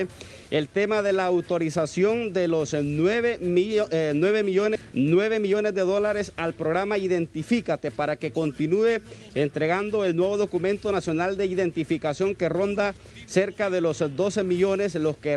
el tema de la autorización de los 9, eh, millones 9 millones de dólares al programa Identifícate para que continúe entregando el nuevo documento nacional de identificación que ronda cerca de los 12 millones, los que